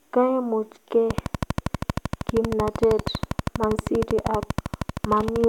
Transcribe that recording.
kaimuchkee kimnatet Mancity ak Man-yu